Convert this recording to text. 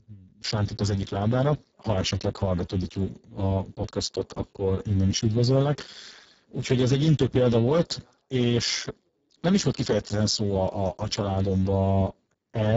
sántít az egyik lábára. Ha esetleg hallgatod jó a podcastot, akkor innen is üdvözöllek. Úgyhogy ez egy intő példa volt, és nem is volt kifejezetten szó a, a, a családomba